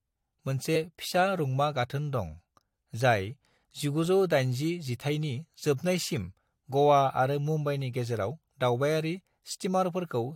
मोनसे फिसा रुंमा गाथोन दं, जाय 1980 जिथाइनि जोबनायसिम ग'वा आरो मुम्बाइनि गेजेराव दावबायारि स्टीमारफोरखौ